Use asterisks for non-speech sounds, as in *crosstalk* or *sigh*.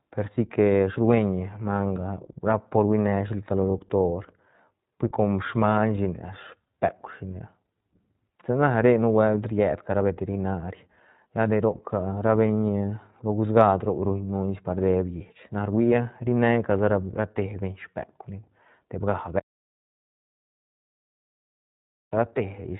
Per si que shudeñ manga rap por hui neshi ta lo doctor hui com smaiñ shine a speuk shine a sa na re nubuelt rietca ra beterinari lla de roc *hesitation* ra beñ ro busgact roc ruñ nuuns par dep lleich na rui ri neca ca sa ra te beñ speukne teb ga ra te